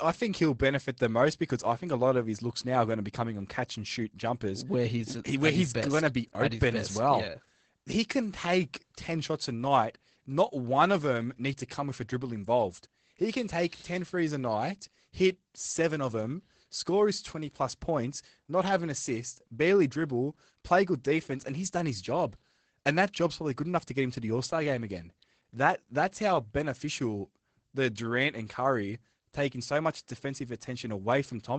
I think he'll benefit the most because I think a lot of his looks now are going to be coming on catch and shoot jumpers, where he's he, where he's going to be open as well. Yeah. He can take ten shots a night. Not one of them need to come with a dribble involved. He can take ten threes a night, hit seven of them score his 20 plus points, not have an assist, barely dribble, play good defense, and he's done his job. And that job's probably good enough to get him to the All Star game again. That That's how beneficial the Durant and Curry taking so much defensive attention away from